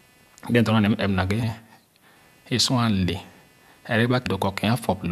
then dorna nee map naghe e sor ale ɛlɛ ba adoo kɔ ken a fug